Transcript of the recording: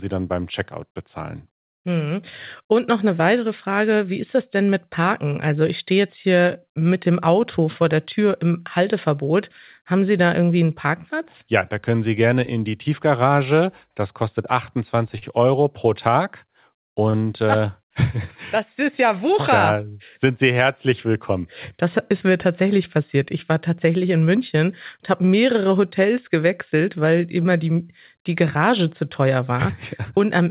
Sie dann beim Checkout bezahlen. Mhm. Und noch eine weitere Frage, wie ist das denn mit Parken? Also ich stehe jetzt hier mit dem Auto vor der Tür im Halteverbot. Haben Sie da irgendwie einen Parkplatz? Ja, da können Sie gerne in die Tiefgarage. Das kostet 28 Euro pro Tag. Und äh, das ist ja Wucher. Da sind Sie herzlich willkommen. Das ist mir tatsächlich passiert. Ich war tatsächlich in München und habe mehrere Hotels gewechselt, weil immer die, die Garage zu teuer war. Ja. Und am